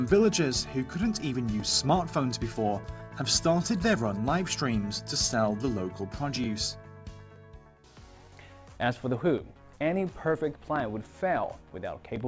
villagers who couldn't even use smartphones before have started their own live streams to sell the local produce. As for the who, any perfect plan would fail without capable